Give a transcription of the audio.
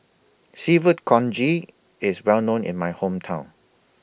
Seafood Congee IS Well known in My Hometown